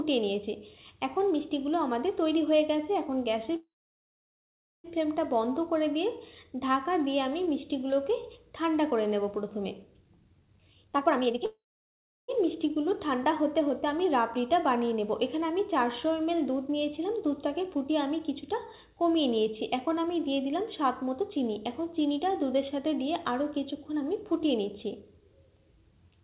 ফুটিয়ে নিয়েছি এখন মিষ্টিগুলো আমাদের তৈরি হয়ে গেছে এখন গ্যাসের ফ্লেমটা বন্ধ করে দিয়ে ঢাকা দিয়ে আমি মিষ্টিগুলোকে ঠান্ডা করে নেব প্রথমে তারপর আমি এদিকে মিষ্টিগুলো ঠান্ডা হতে হতে আমি রাবড়িটা বানিয়ে নেব এখানে আমি চারশো এমএল দুধ নিয়েছিলাম দুধটাকে ফুটিয়ে আমি কিছুটা কমিয়ে নিয়েছি এখন আমি দিয়ে দিলাম স্বাদ মতো চিনি এখন চিনিটা দুধের সাথে দিয়ে আরও কিছুক্ষণ আমি ফুটিয়ে নিচ্ছি